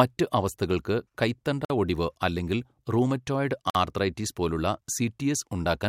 മറ്റ് അവസ്ഥകൾക്ക് കൈത്തണ്ട ഒടിവ് അല്ലെങ്കിൽ റൂമറ്റോയ്ഡ് ആർത്രൈറ്റിസ് പോലുള്ള സി.ടി.എസ് ഉണ്ടാക്കാൻ